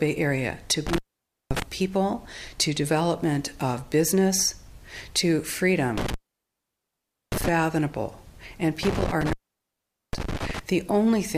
Bay Area, to people, to development of business, to freedom unfathomable and The only